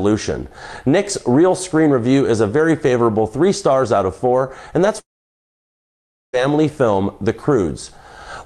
evolution. Nick's Reel Screen Review is a very favorable three stars out of four, and that's family film, The Croods.